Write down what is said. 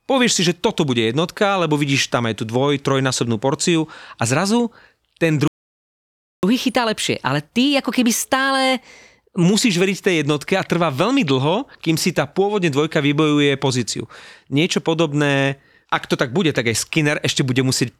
povieš si, že toto bude jednotka, lebo vidíš tam aj tú dvoj, trojnásobnú porciu a zrazu ten druhý chytá lepšie. Ale ty ako keby stále musíš veriť tej jednotke a trvá veľmi dlho, kým si tá pôvodne dvojka vybojuje pozíciu. Niečo podobné, ak to tak bude, tak aj Skinner ešte bude musieť